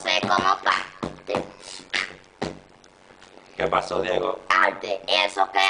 sé cómo pasa. ¿Qué pasó, Diego? Arte, Eso que